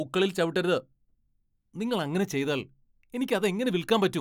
പൂക്കളിൽ ചവിട്ടരുത്! നിങ്ങൾ അങ്ങനെ ചെയ്താൽ എനിക്ക് അതെങ്ങനെ വിൽക്കാൻ പറ്റും